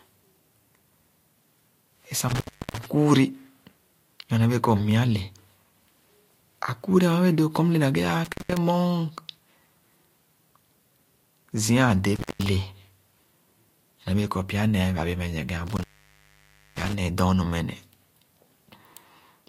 é-sah akuuri, nyone-bèèkɔ mya le. Akuuri àma bẽẽ doo na ghe kɔ mle ãã keghe-mɔng. Zia ãde le nɔr be kɔ pya-nee bã bẽẽ meh nyiegea pya-nẽẽ dɔnu meh ne.